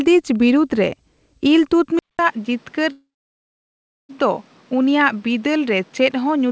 ᱵᱤᱨᱩᱫᱽᱨᱮ ᱤᱞᱛᱩᱛᱢᱤᱥ ᱟᱜ ᱡᱤᱛᱠᱟᱹᱨ ᱫᱚ ᱩᱱᱤᱭᱟᱜ ᱵᱤᱫᱟᱹᱞ ᱨᱮ ᱪᱮᱫ ᱦᱚᱸ ᱧᱩᱛᱩᱢᱟᱱᱟᱜ ᱵᱚᱫᱚᱞ ᱵᱟᱝ ᱦᱩᱭ